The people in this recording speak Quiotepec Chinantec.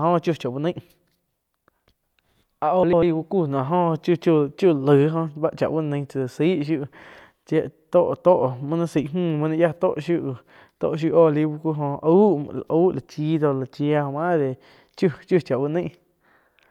chiu chá uh naih áh oj lai uh ku nah áh joh chiu-chiu laig oh báh cha uh nain tsáh zaih shiu. To-to muoh nain zaih múh mouh nain yiáh tóh shiu, to shiu óh laih uh ku jo auh, auh lá chí do la chí yia madre chiu-chiu cháh uh naih